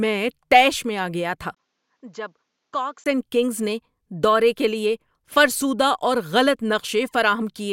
میں طیش میں آ گیا تھا جب کاکس اینڈ کنگز نے دورے کے لیے فرسودہ اور غلط نقشے فراہم کیے۔